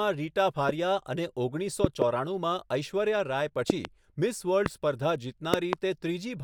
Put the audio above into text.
રીટા ફારિયા અને ઓગણીસો ચોરાણુંમાં ઐશ્વર્યા રાય પછી મિસ વર્લ્ડ સ્પર્ધા જીતનારી તે ત્રીજી